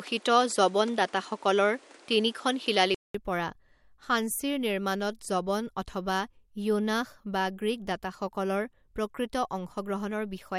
যবন দাতাসকলৰ তিনিখন শিলালিপিৰ পৰা সাঞ্চিৰ নিৰ্মাণত যবন অথবা য়োনাস বা গ্ৰীক দাতাসকলৰ প্ৰকৃত অংশগ্ৰহণৰ বিষয়ে